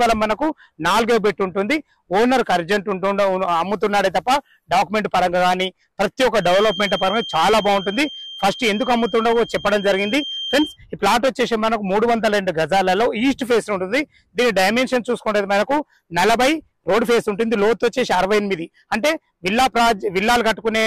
మనకు నాలుగో బెట్ ఉంటుంది ఓనర్కి అర్జెంట్ ఉంటుండ అమ్ముతున్నాడే తప్ప డాక్యుమెంట్ పరంగా కానీ ప్రతి ఒక్క డెవలప్మెంట్ పరంగా చాలా బాగుంటుంది ఫస్ట్ ఎందుకు అమ్ముతుండవో చెప్పడం జరిగింది ఫ్రెండ్స్ ఈ ప్లాట్ వచ్చేసి మనకు మూడు వందల రెండు గజాలలో ఈస్ట్ ఫేస్ ఉంటుంది దీని డైమెన్షన్ చూసుకుంటే మనకు నలభై రోడ్ ఫేస్ ఉంటుంది లోతు వచ్చేసి అరవై ఎనిమిది అంటే విల్లా ప్రాజ్ విల్లాలు కట్టుకునే